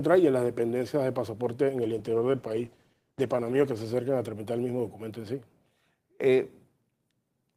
central y en las dependencias de pasaporte en el interior del país de Panamá que se acercan a tramitar el mismo documento en sí. Eh,